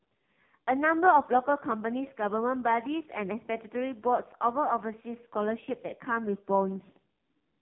a number of local companies government bodies and statutory boards offer overseas scholarship that come with bonds